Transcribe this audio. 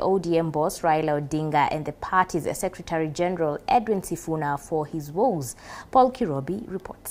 ODM boss Raila Odinga and the party's Secretary General Edwin Sifuna for his woes. Paul Kirobi reports.